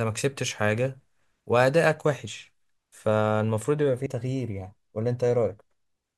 ما كسبتش حاجة وأداءك وحش فالمفروض يبقى فيه تغيير يعني ولا انت ايه رأيك؟